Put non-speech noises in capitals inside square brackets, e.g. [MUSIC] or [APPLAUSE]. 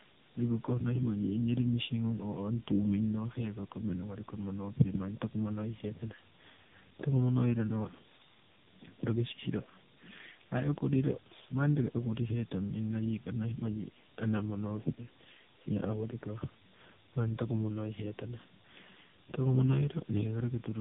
yoriko koh ngohimo yii ong yori koh miisi ngung [HESITATION] ong tuu minnoh hekoko menugoriko monope manni toku monoi hetana. Toku monoiro nawa' roki sihiro aii okuriko manni roki okurihe tong minnoyi ko nohimoyii ana monope, hiya oworiko manni toku monoihe tana. Toku monoiro eneke ko roki